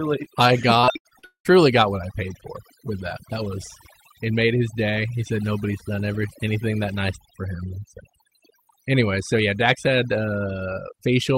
truly I got I truly got what I paid for with that. That was it made his day. He said nobody's done ever anything that nice for him and so anyway, so yeah, Dax had uh, facial